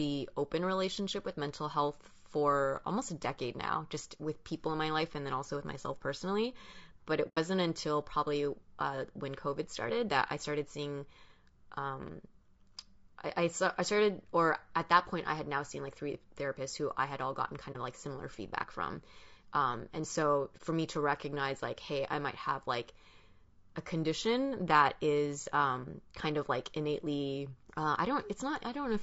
open relationship with mental health for almost a decade now just with people in my life and then also with myself personally but it wasn't until probably uh, when covid started that i started seeing um, I, I, started, or at that point, I had now seen like three therapists who I had all gotten kind of like similar feedback from. Um, and so for me to recognize, like, hey, I might have like a condition that is um, kind of like innately, uh, I don't, it's not, I don't know if